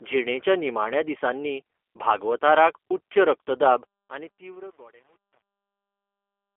जिणेच्या निमाण्या दिसांनी बागवथाराक उच्च रक्तदाब आनी तीव्र गोडेंमूत जावपाची शक्यताय आशिल्ली.